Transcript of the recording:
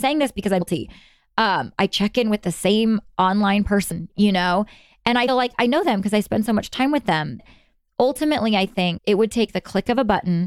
saying this because I'm guilty. Um, I check in with the same online person, you know, and I like I know them because I spend so much time with them. ultimately, I think it would take the click of a button.